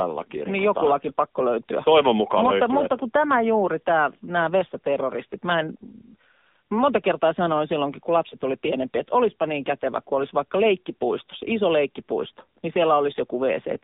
lakia niin rikotaan. Niin joku laki pakko löytyä. Toivon mukaan mutta, löytyy. Mutta kun tämä juuri, tämä, nämä vessaterroristit, mä en, monta kertaa sanoin silloinkin, kun lapset oli pienempiä, että olisipa niin kätevä, kun olisi vaikka leikkipuistossa, iso leikkipuisto, niin siellä olisi joku WC-tila